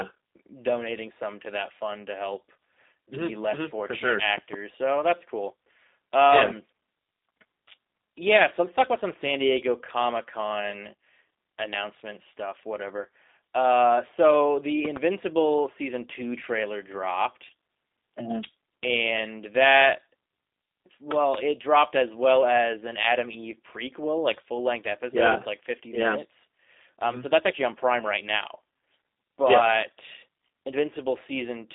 Donating some to that fund to help mm-hmm. the less mm-hmm. fortunate sure. actors. So that's cool. Um, yeah, so let's talk about some San Diego Comic Con announcement stuff, whatever. Uh, so the Invincible season two trailer dropped, mm-hmm. and that well, it dropped as well as an Adam Eve prequel, like full length episode. Yeah. It's like fifty yeah. minutes. Um, mm-hmm. so that's actually on Prime right now, but. Yes. Invincible season